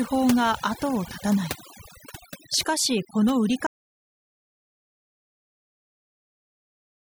法が後を絶たないしかしこの売掛